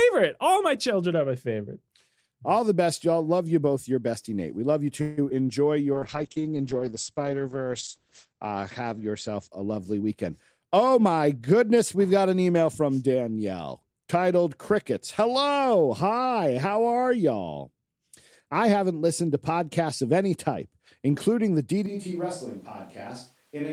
favorite. All my children are my favorite. All the best, y'all. Love you both. Your bestie, Nate. We love you too. Enjoy your hiking. Enjoy the Spider Verse. Uh, have yourself a lovely weekend. Oh my goodness, we've got an email from Danielle titled Crickets. Hello. Hi. How are y'all? I haven't listened to podcasts of any type including the DDT Wrestling podcast, in at least